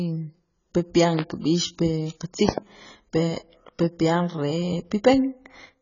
pepián kib'ix pi qatzij pepián re pipen